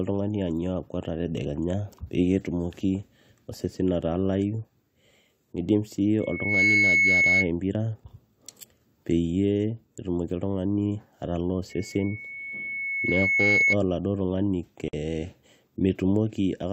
oltung'ani ainyio akuata tedekenya peyie etumoki osesen atalayu niidim sii oltung'ani ataara empira peyie etumoki oltung'ani atalaa osesen neeku ore oladuo tung'ani tee mitumoki